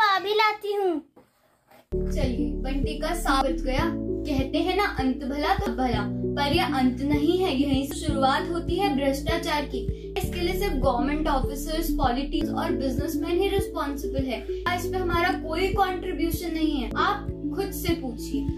अभी लाती हूँ चलिए बंटी का साल बच गया कहते हैं ना अंत भला तो सब भला पर यह अंत नहीं है यहीं से शुरुआत होती है भ्रष्टाचार की इसके लिए सिर्फ गवर्नमेंट ऑफिसर्स पॉलिटिशियंस और बिजनेसमैन ही रिस्पॉन्सिबल है क्या इसमें हमारा कोई कॉन्ट्रीब्यूशन नहीं है आप खुद से पूछिए